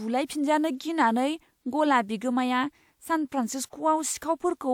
बुलायफिनजानो गिनानै गला बिगोमाया सान फ्रान्सिस्क'आव सिखावफोरखौ